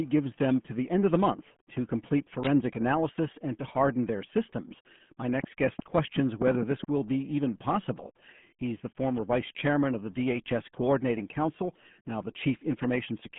gives them to the end of the month to complete forensic analysis and to harden their systems. My next guest questions whether this will be even possible. He's the former vice chairman of the DHS Coordinating Council, now the chief information